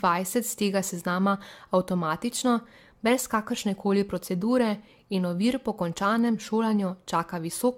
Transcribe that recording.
dvajset s tega seznama avtomatično, brez kakršne koli procedure in ovir po končanem šolanju čaka visoka